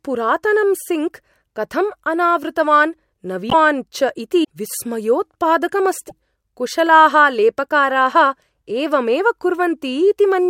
पुरातनं सिङ्क् कथम् अनावृतवान्, नवीकृतवान् च इति विस्मयोत्पादकम् अस्ति। कुशलाः लेपकाराः एवमेव कुर्वन्ति इति मन्ये।